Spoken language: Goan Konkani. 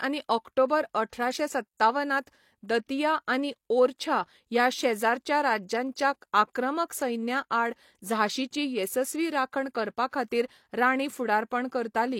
आनी ऑक्टोबर अठराशे सत्तावनांत दतिया आनी ओरछा ह्या शेजारच्या राजांच्या आक्रमक सैन्याआड झांसीची येसस्वी राखण करपाखातीर राणी फुडारपण करताली.